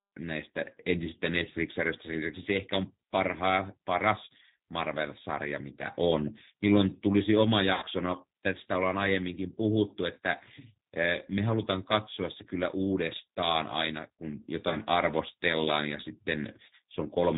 näistä entisistä Netflix-sarjoista. Sen lisäksi se ehkä on parha, paras Marvel-sarja, mitä on. Milloin tulisi oma jakso? No, tästä ollaan aiemminkin puhuttu, että Eh, me halutaan katsoa se kyllä uudestaan aina, kun jotain arvostellaan ja sitten se on kolme